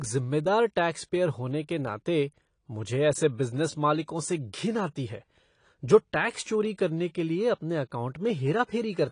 ज़िम्मेदार टैक्सपेयर होने के नाते, मुझे ऐसे बिज़नेस मालिकों से घिन आती है जो टैक्स चोरी करने के लिए अपने अकाउंट में हेरा फेरी